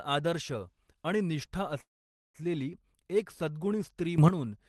आदर्श आणि निष्ठा असलेली एक सद्गुणी स्त्री म्हणून